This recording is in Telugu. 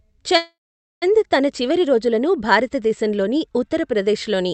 చంద్ తన చివరి రోజులను భారతదేశంలోని ఉత్తర ప్రదేశ్లోని